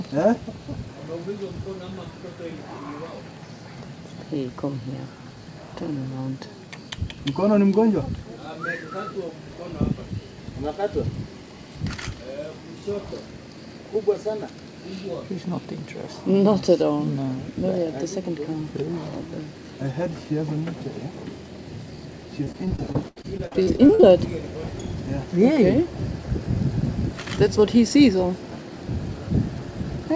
Hey, come here. Turn around. Mkono ni mgonjwa? Amekatwa Kubwa sana. He's not interested. Not at all. No. Maybe at the second count. I heard she has an injury. Eh? She's injured. She's injured? Yeah. Really? Okay. That's what he sees, or?